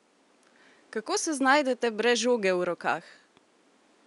Kako se znajdete brez žoge v rokah?